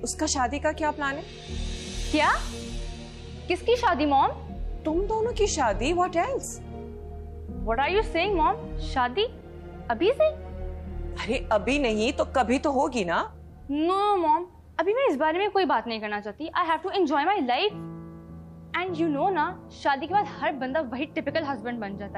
उसका शादी का क्या प्लान है क्या किसकी शादी मॉम तुम दोनों की शादी what else what are you mom शादी अभी से अरे अभी नहीं तो कभी तो होगी ना नो मॉम अभी मैं इस बारे में कोई बात नहीं करना चाहती I have to enjoy my life and you know ना शादी के बाद हर बंदा वही टिपिकल हस्बैंड बन जाता